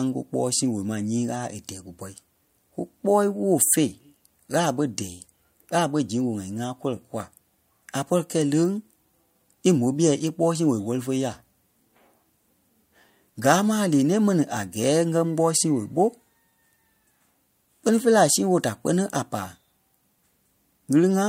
kúkpɔɔi sîi-wóo ma nyii Ɣâla è dɛɛ kúpɔ. Kúkpɔɔi wóo féi Ɣâla ɓé dɛɛ, Ɣâla ɓé zii-wóo ŋa ŋ̀aa kɔlɔ kua. A pɔri kɛ̂i leŋ e mó ɓîɛ e kpɔɔi sii-wóo wɛ́li fé ya. Gáa ma a lîi-nɛ̃ɛ mɛni a gɛɛ ŋgɛ kpɔɔi sii-wóo ɓó kpɛ́ni fêi la sii wóo da kpɛni a pá ɣîle-ŋa